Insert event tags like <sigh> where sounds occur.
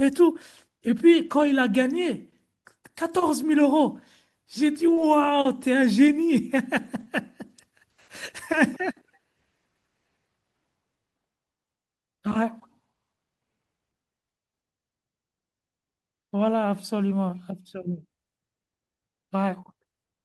et tout. Et puis, quand il a gagné quatorze mille euros, j'ai dit, waouh, t'es un génie. <laughs> Ouais, voilà, absolument, absolument. Ouais.